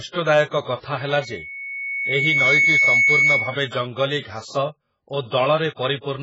କଷ୍ଟଦାୟକ କଥା ହେଲା ଯେ, ଏହି ନଈଟି ସମ୍ପୂର୍ଣ୍ଣ ଭାବେ ଜଙ୍ଗଲୀ ଘାସ ଓ ଦଳରେ ପରିପୂର୍ଣ୍ଣ